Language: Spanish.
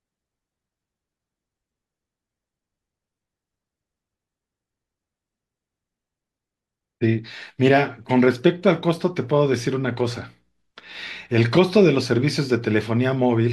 Sí. Mira, con respecto al costo, te puedo decir una cosa. El costo de los servicios de telefonía móvil